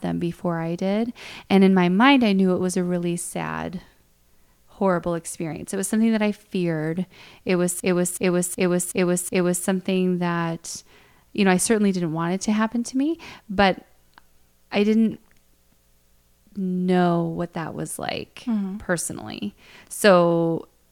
them before I did, and in my mind, I knew it was a really sad, horrible experience. It was something that I feared. It was something that, you know, I certainly didn't want it to happen to me, but I didn't know what that was like mm-hmm. personally. So